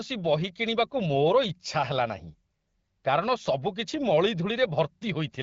ବହି କିଣିବାକୁ ମୋର ଇଚ୍ଛା ହେଲାନାହିଁ, କାରଣ ସବୁକିଛି ମଳିଧୂଳିରେ ଭର୍ତ୍ତି ହୋଇଥିଲା